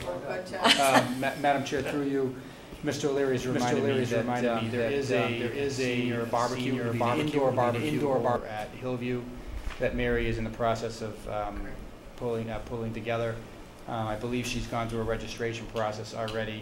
Uh, uh, uh, Madam Chair, through you, Mr. O'Leary has reminded me that um, there is a senior barbecue. It'll be an indoor barbecue over at Hillview that Mary is in the process of um, pulling, pulling together. Um, I believe she's gone through a registration process already,